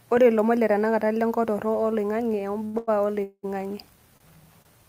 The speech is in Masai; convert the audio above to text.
ore lomon le tanakata le nkop torok o oloingange ombaa oliongange